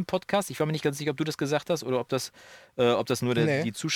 dem Podcast? Ich war mir nicht ganz sicher, ob du das gesagt hast oder ob das, äh, ob das nur der, nee. die Zuschrift